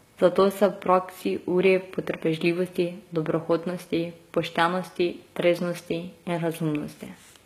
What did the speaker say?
Zato se v praksi uri v potrpežljivosti, dobrohotnosti, poštenosti, treznosti in razumnosti.